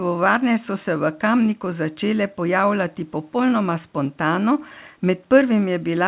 pivovarne so se v Kamniku začele pojavljati popolnoma spontano, med prvimi je bila